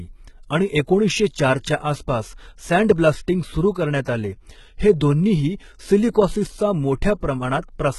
आणि एकोणीसशे चारच्या आसपास सँडब्लास्टिंग सुरू करण्यात आले, हे दोन्हीही सिलिकॉसिसचा मोठ्या प्रमाणात प्रसार